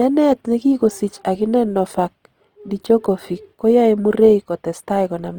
Yumianet nekikosich akine Novac Djokovic koyoe Murray kotestai konam